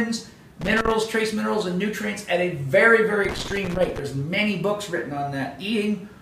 minerals, trace minerals, and nutrients at a very, very extreme rate. There's many books written on that. Eating